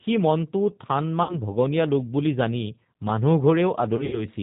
সি মনটো থান মান ভগনীয়া লোক বুলি জানি মানুহঘৰেও আদৰি লৈছিল